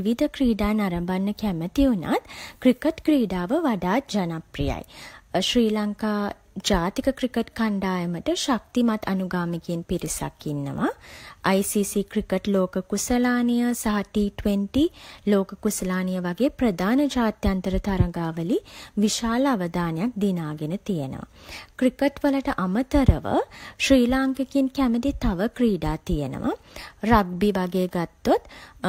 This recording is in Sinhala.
විවිධ ක්‍රීඩා නරඹන්න කැමති වුණත්, ක්‍රිකට් ක්‍රීඩාව වඩාත් ජනප්‍රියයි. ශ්‍රී ලංකා ජාතික ක්‍රිකට් කණ්ඩායමට ශක්තිමත් අනුගාමිකයන් පිරිසක් ඉන්නවා. ICC ක්‍රිකට් ලෝක කුසලානය සහ T20 ලෝක කුසලානය වගේ ප්‍රධාන ජාත්‍යන්තර තරඟාවලි විශාල අවධානයක් දිනා ගෙන තියෙනවා. ක්‍රිකට් වලට අමතරව, ශ්‍රී ලාංකිකයින් කැමති තව ක්‍රීඩා තියෙනවා. රග්බි වගේ ගත්තොත්